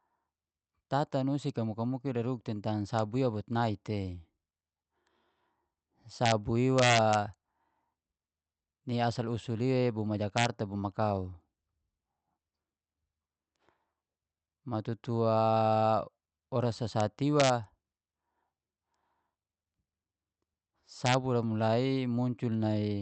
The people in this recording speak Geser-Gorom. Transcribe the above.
tata nusi kamuka-muka daruk tei tentang sabur ira bot naik tei sabur iwa ni asal usul ia bo mai jakarta bo ma kau. Matutu ora sasa iwa, sabura ra mulai muncul nai